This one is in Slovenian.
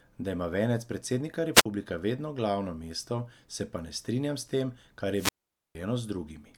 da ima venec predsednika republike vedno glavno mesto, se pa ne strinjam s tem, kar narejeno z drugimi.